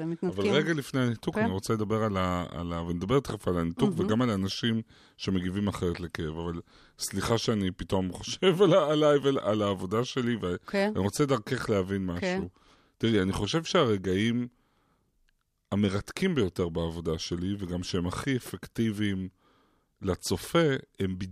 מתנתקים. אבל רגע לפני הניתוק, כן? אני רוצה לדבר על ה... על ה ונדבר תכף על הניתוק mm-hmm. וגם על האנשים שמגיבים אחרת לכאב, אבל סליחה שאני פתאום חושב על, ה... עליי ועל על העבודה שלי, ואני אוקיי. כן? רוצה דרכך להבין אוקיי. משהו. כן? תראי, אני חושב שהרגעים המרתקים ביותר בעבודה שלי, וגם שהם הכי אפקטיביים לצופה, הם